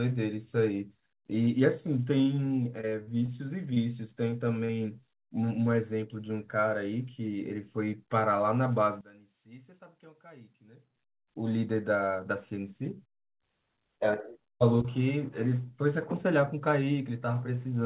doideira isso aí. E, e assim, tem é, vícios e vícios. Tem também um, um exemplo de um cara aí que ele foi parar lá na base da Nici. Você sabe quem é o Kaique, né? O líder da, da CNC. É, ele falou que ele foi se aconselhar com o Kaique, que ele estava precisando